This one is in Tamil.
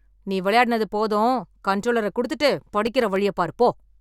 நீ விளையாடினது போதும். கன்ட்ரோலரக் குடுத்துட்டுப் படிக்கற வழியப் பாரு போ.